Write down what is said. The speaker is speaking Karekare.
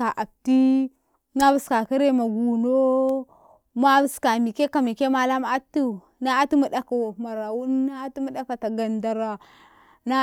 afti, mabuska kare ma gunou ma buskamike ka mike mala mu attu na yatumu ɗako marawun na'yatum ɗakata gandara na